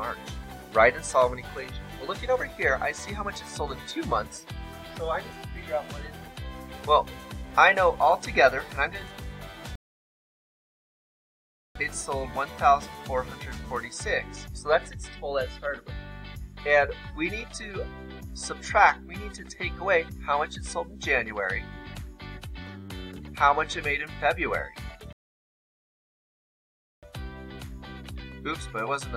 March? Write and solve an equation. Well, looking over here, I see how much it sold in two months, so I need to figure out what it is. Well, I know altogether, and I'm going to it sold 1,446. So that's its toll as hardware. And we need to subtract, we need to take away how much it sold in January, how much it made in February. Oops, but it wasn't